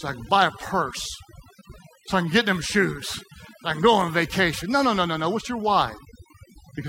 So I can buy a purse, so I can get them shoes, so I can go on vacation. No, no, no, no, no. What's your why? Because